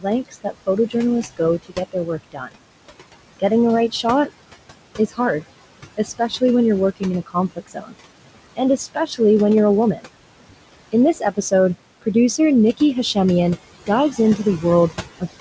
lengths that photojournalists go to get their work done. Getting the right shot is hard, especially when you're working in a conflict zone, and especially when you're a woman. In this episode, producer Nikki Hashemian dives into the world of